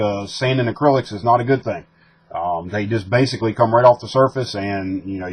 because sanding acrylics is not a good thing. Um, they just basically come right off the surface and, you know,